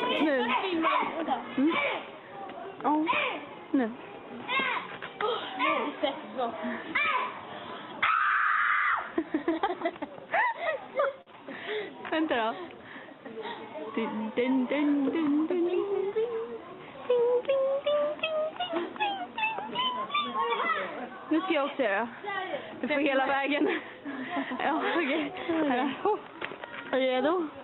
Hmm? Oh, no. Vänta då. Dun, dun, dun, dun, dun, ding, ding. Ding, ding, ding, ding, ding, ding, ding, ding, ding. Nu ska jag också göra. Du får hela vägen. Ja, okej. Okay. Oh. Är du redo?